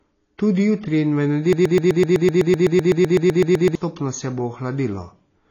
Tudi jutri in v nedeljo postopno se bo ohladilo.